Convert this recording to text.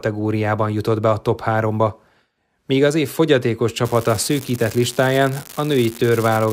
kategóriában jutott be a top 3-ba míg az év fogyatékos csapata szűkített listáján a női törválogatott